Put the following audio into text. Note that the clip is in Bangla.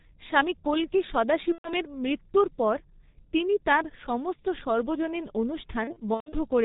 স্বামী কল্কি সদাশিভমের মৃত্যুর পর তিনি তাঁর সমস্ত সর্বজনীন অনুষ্ঠান বন্ধ করে